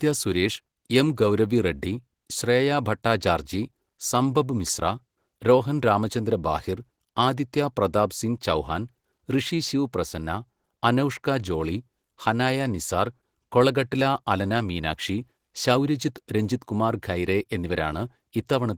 Suresh, M Gauravi Reddy, Shreya Bhattacharjee, Sambhab Mishra, Rohan Ramachandra Bahir, Aditya Pratap Singh Chauhan, Rishi Shiv Prasanna, Anoushka Jolly, Hanaya Nisar, Kolagatla Alana Meenakshi, Shauryajit Ranjitkumar Khaire എന്നിവരാണ് ഇത്തവണത്തെ